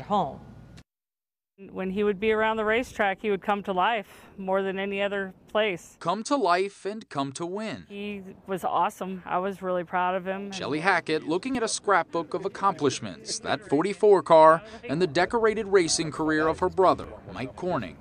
home. When he would be around the racetrack, he would come to life more than any other place. Come to life and come to win. He was awesome. I was really proud of him. Shelly Hackett looking at a scrapbook of accomplishments, that 44 car, and the decorated racing career of her brother, Mike Corning.